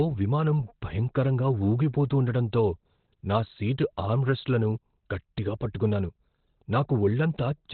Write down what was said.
విమానం భయంకరంగా ఊగిపోతూండడంతో నా సీటు ఆర్మ్రెస్ట్లను గట్టిగా పట్టుకున్నాను, నాకు ఒళ్ళంతా